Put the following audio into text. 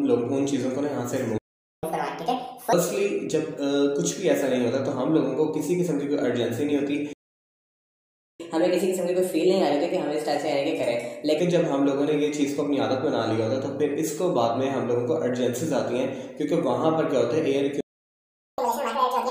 लोगों उन चीज़ों को ना यहाँ से रिमूव करवाएं ठीक है फर्स्टली जब आ, कुछ भी ऐसा नहीं होता तो हम लोगों को किसी किस्म की कोई अर्जेंसी नहीं होती हमें किसी किस्म की कोई फील नहीं आ रही होती कि हमें इस टाइप से यानी कि करें लेकिन जब हम लोगों ने ये चीज़ को अपनी आदत बना लिया होता तो फिर इसको बाद में हम लोगों को अर्जेंसीज आती हैं क्योंकि वहाँ पर क्या होता है एयर एक्यूमुलेशन और माइक्रो एयर जो होती है